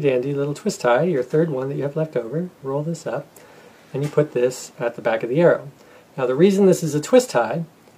dandy little twist tie, your third one that you have left over, roll this up, and you put this at the back of the arrow. Now the reason this is a twist tie